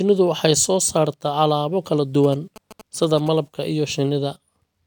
Shinnidu waxay soo saartaa alaabo kala duwan sida malabka iyo shinida.